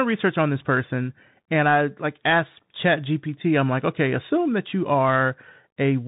research on this person and I like asked Chat GPT. I'm like, okay, assume that you are a